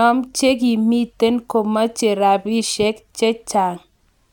chegimen komache rapisiek chechang